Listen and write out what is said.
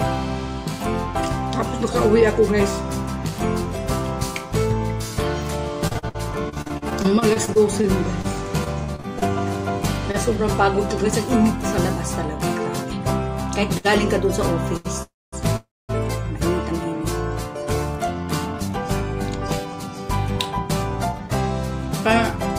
nakauwi ako guys. Malas 12 na guys. Kaya sobrang pagod ko guys. Ang init sa labas talaga. Grabe. Kahit galing ka doon sa office. Mainit ang init. Kaya, ah.